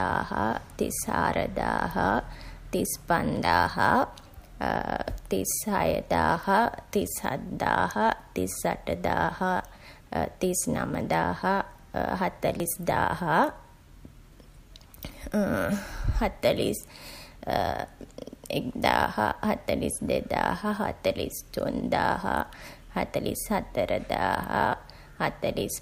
දාහ, තිස් හාර දාහ, තිස් පන් දාහ, තිස් හය දාහ, තිස් හත් දාහ, තිස් අට දාහ, තිස් නම දාහ, හතළිස් දාහ, හතළිස් එක්දාහ, හතළිස් දෙදාහ, හතළිස් තුන්දාහ, හතළිස් හතර දාහ, හතළිස්